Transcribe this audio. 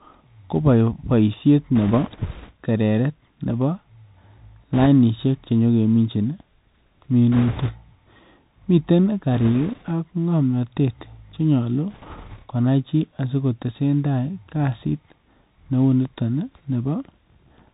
ko boisiet nebo kereret nebo lainisiek chenyokeminjin minutik. Miten karik ak ngomnatet chenyalu konaichi asikotesenda kasit neuniton nebo